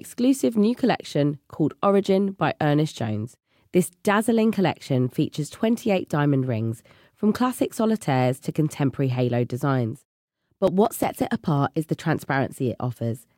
exclusive new collection called Origin by Ernest Jones. This dazzling collection features 28 diamond rings, from classic solitaires to contemporary halo designs. But what sets it apart is the transparency it offers.